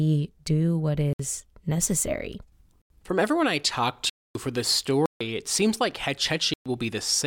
we do what is necessary? From everyone I talked for this story, it seems like Hetch Hetchy will be the